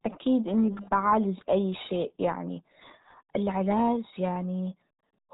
أكيد إني بعالج أي شيء يعني, العلاج يعني